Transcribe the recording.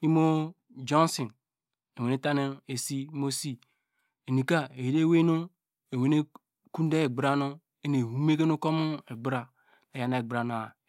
imo johnson wene tanu esi enika eyin ewei nu ekon de ebra nu eni evomeke mu okur mu egbra eyan egbara na